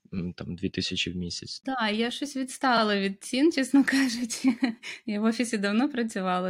там тисячі в місяць. Так, я щось відстала від цін, чесно кажучи. Я в офісі давно працювала,